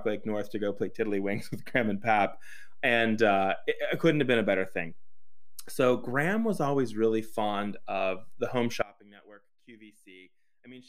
Lake North to go play tiddlywinks with Gram and Pap. And uh, it, it couldn't have been a better thing. So Gram was always really fond of the Home Shopping